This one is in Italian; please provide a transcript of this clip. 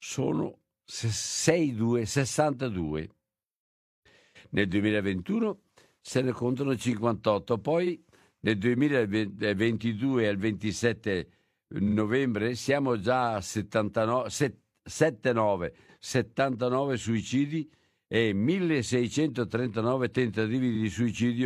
sono 62, 62. Nel 2021 se ne contano 58, poi nel 2022 al 27 novembre siamo già a 79, 79 suicidi e 1639 tentativi di suicidio